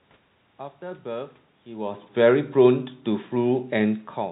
after birth he was very prone to flu and